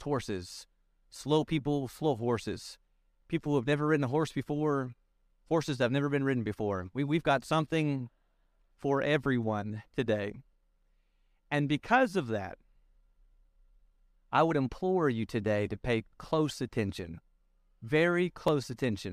horses. Slow people, slow horses. People who have never ridden a horse before, horses that have never been ridden before. We, we've got something for everyone today. And because of that, I would implore you today to pay close attention, very close attention